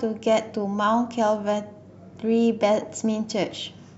to get to Mount Calvary Baptist Church